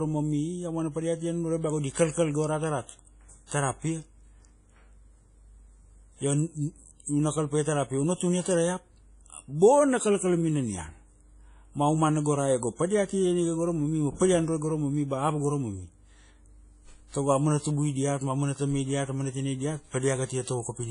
ra mami aumana pa diata nunure ba go di kalkal go araga ra, tara pia. Io una kal paia tara pia una tunia iap. Bona kalkalami na nian. Ma aumana go ra e padiate ian ika go ra mami ma padia nunure go ra mami ba ava go ra mami. Tago aumana tubui diat ma aumana tamai diat amana tinai diat pa dia ga te tovo kapi